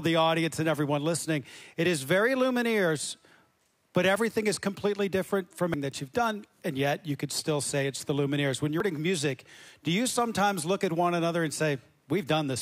the audience and everyone listening. It is very Lumineers but everything is completely different from that you've done, and yet you could still say it's the Lumineers. When you're recording music, do you sometimes look at one another and say, We've done this